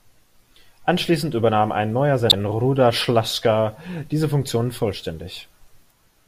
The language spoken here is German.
Anschließend übernahm ein neuer Sender in Ruda Śląska diese Funktion vollständig.